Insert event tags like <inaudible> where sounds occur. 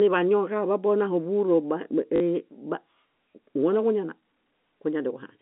bañõ ġaḃabo onaho búhuro <hesitation> huono ġuñana, kuñadiaġuhanen.